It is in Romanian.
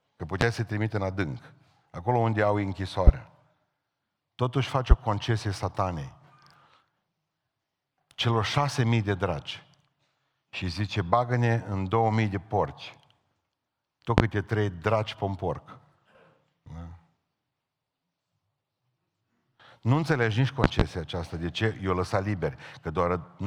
că putea să-i trimite în adânc, acolo unde au închisoare. Totuși face o concesie satanei celor șase mii de draci și zice, bagă-ne în două mii de porci, tot câte trei draci pe porc. Da? Nu înțelegi nici concesia aceasta, de ce i-o lăsa liber, că doar nu n-o